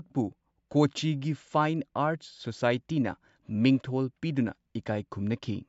ꯃꯍꯥꯛꯄꯨ ꯀꯣꯆꯤꯒꯤ fine arts ꯁꯣꯁꯥꯏꯇꯤꯅ ꯃꯤꯡꯊꯣꯜ ꯄꯤꯗꯨꯅ ꯏꯀꯥꯏ ꯈꯨꯝꯅꯈꯤ꯫